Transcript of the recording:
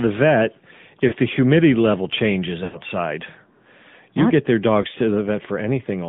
the vet if the humidity level changes outside. You what? get their dogs to the vet for anything